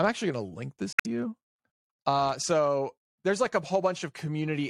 actually going to link this to you. Uh, so there's like a whole bunch of community